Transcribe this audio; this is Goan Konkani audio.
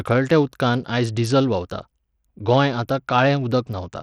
खळखळत्या उदकांत आयज डिझल व्हांवता, गोंय आतां काळें उदक न्हांवता.